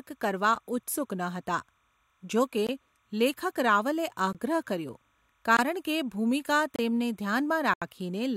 કરવા ઉત્સુક ન હતા. જો કે, લેખક રાવલે આગ્રહ કર્યો કારણ કે ભૂમિકા તેમને ધ્યાનમાં રાખીને